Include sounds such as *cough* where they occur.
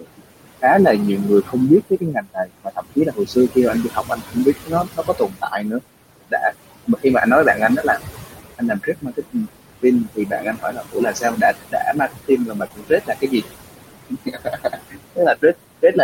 khá là nhiều người không biết tới cái ngành này và thậm chí là hồi xưa khi mà anh đi học anh cũng biết nó nó có tồn tại nữa đã mà khi mà anh nói với bạn anh đó là anh làm trade marketing tin thì bạn anh hỏi là ủa là sao đã đã marketing rồi mà cũng trade là cái gì *laughs* tức là trade trade là